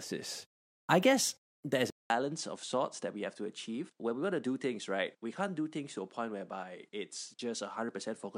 paralysis. I guess there's a balance of sorts that we have to achieve. When we want to do things right, we can't do things to a point whereby it's just 100% focus